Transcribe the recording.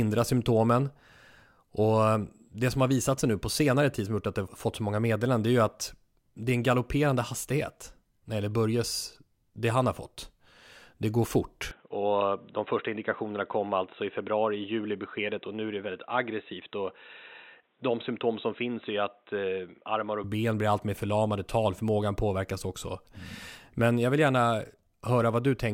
lindra symptomen. Och eh, det som har visat sig nu på senare tid som gjort att det fått så många meddelanden det är ju att det är en galopperande hastighet när det gäller Börjes, det han har fått. Det går fort och de första indikationerna kom alltså i februari, i juli beskedet och nu är det väldigt aggressivt. Och de symptom som finns är att eh, armar och ben blir allt mer förlamade, talförmågan påverkas också. Mm. Men jag vill gärna höra vad du